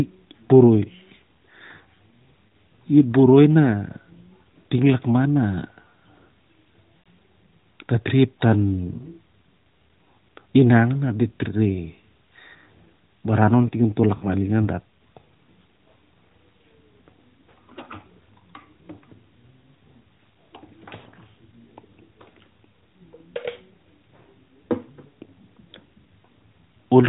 ep boroi, im boroi na ting lakman dat re ep tan inang na dit re re baran liklik ting on to inang, ol